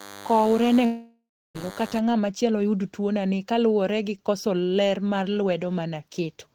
kowre ne kata ng'a machielo kik yud twona ni kaluore gi koso ler mar lwedo ma ne aketo.